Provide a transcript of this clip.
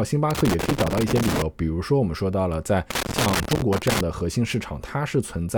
星巴克也可以找到一些理由，比如说我们说到了在像中国这样的核心市场，它是存